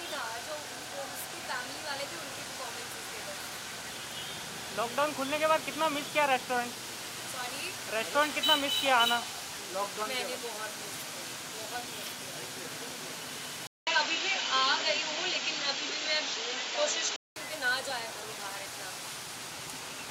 था जो उसकी फैमिली वाले थे उनकी परफॉर्मेंस लॉकडाउन खुलने के बाद कितना मिस किया रेस्टोरेंट सॉरी रेस्टोरेंट कितना मिस किया आना लॉकडाउन मैंने बहुत बहुत मैं अभी भी आ गई हूँ लेकिन अभी भी मैं कोशिश करती हूँ कि ना जाया करूँ बाहर इतना